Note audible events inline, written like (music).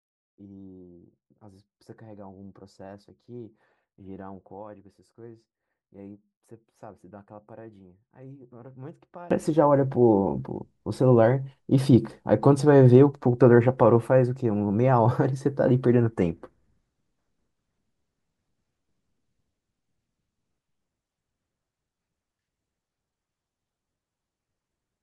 E às vezes precisa carregar algum processo aqui, girar um código, essas coisas. E aí você sabe, você dá aquela paradinha. Aí, na hora- no momento que para, você já olha pro, pro, pro celular e fica. Aí quando você vai ver, o computador já parou faz o quê? Uma meia hora (laughs) e você tá ali perdendo tempo.